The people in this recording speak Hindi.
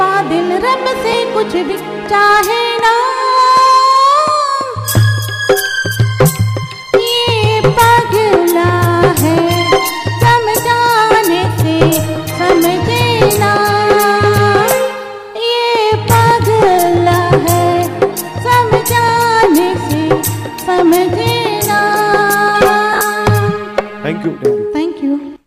कुछ भी चाहे ना ये पगला है समझाने समझे ना है समझाने से समझे ना यू